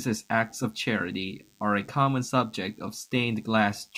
acts of charity are a common subject of stained glass